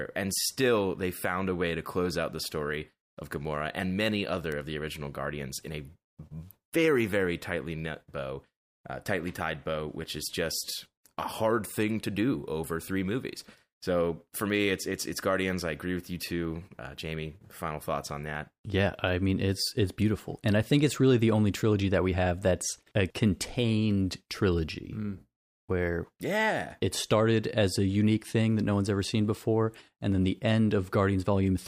And still, they found a way to close out the story of Gamora and many other of the original Guardians in a very, very tightly knit bow, uh, tightly tied bow, which is just a hard thing to do over three movies. So for me, it's it's it's Guardians. I agree with you too, uh, Jamie. Final thoughts on that? Yeah, I mean it's it's beautiful, and I think it's really the only trilogy that we have that's a contained trilogy. Mm where yeah it started as a unique thing that no one's ever seen before and then the end of guardians volume